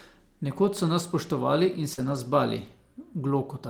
Nekoč so nas spoštovali in se nas bali, Glokta.